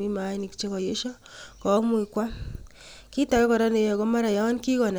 mainik chekoyesoo komuch kuam. Kitage kora neyoe komara yon kikonaita